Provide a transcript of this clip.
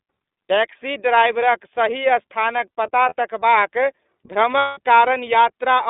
taxi ड्राइवरक सही स्थानक पता तकबाक भ्रमक कारण यात्रा